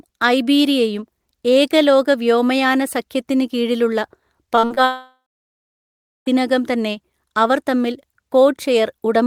ഐബീരിയയും ഏകലോക വ്യോമയാന സഖ്യത്തിന് കീഴിലുള്ള പങ്കാളികളായതിനാല്‍ ഇതിനകം തന്നെ അവര്‍തമ്മില്‍ കോഡ്‌ഷെയർ